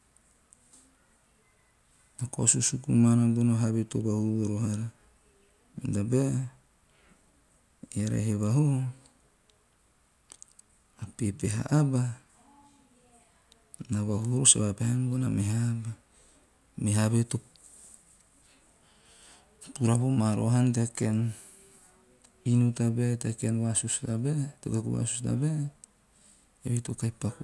na kao susuku maana bona have to vahuhu voroko ara, men" tabal eara he vahuhu, a pepeha aba na vahuhu roho, sa va peha ha minana bona maa meha aba. Me have to pura vo maa rohan teo kaku vasusu tabal, eve to kahi paku